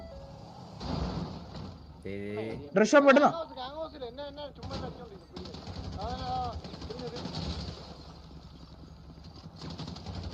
dress പെട്ടെന്ന്